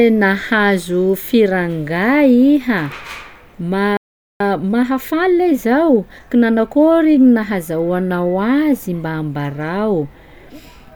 nahazo firangaha iha, ma- mahafaly ley izao! Ko nanakôry gny nahazaonao azy mba ambarao?"